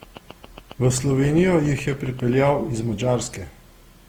V Slovenijo jih je pripeljal z Madžarske.